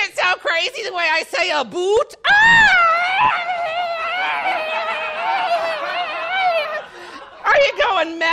so crazy the way I say a boot? Ah!